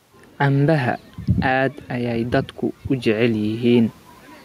Canbaha aad ayay dadku u jecel yihiin.